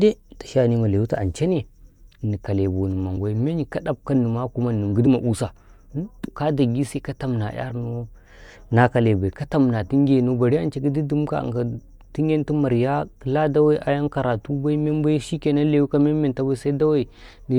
inta deman lewta anchai kam ini kale bohni mangwai memandi ka ɗafkani kumani gidfi ma ka dagise ka tanni a ƙyarno na kale bai ka tanni a tingenaw bare ance gidi din chinta tingentimma riya ala dawe ayam karatubai membai shikenan lewi kamani menta bai se dawe